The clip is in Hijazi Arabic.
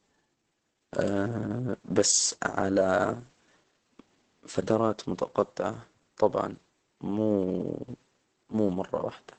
بس على فترات متقطعة، طبعا، مو- مو مرة واحدة،